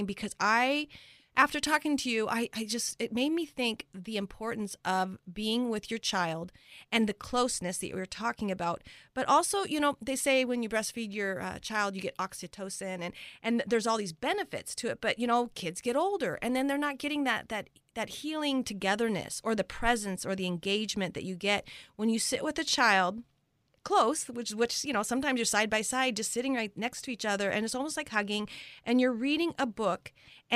because I after talking to you, I, I just it made me think the importance of being with your child and the closeness that you were talking about. But also, you know, they say when you breastfeed your uh, child, you get oxytocin, and and there's all these benefits to it. But you know, kids get older, and then they're not getting that that that healing togetherness or the presence or the engagement that you get when you sit with a child close, which which you know sometimes you're side by side, just sitting right next to each other, and it's almost like hugging, and you're reading a book,